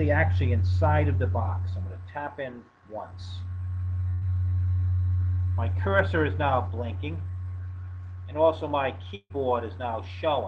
actually inside of the box I'm going to tap in once my cursor is now blinking and also my keyboard is now showing.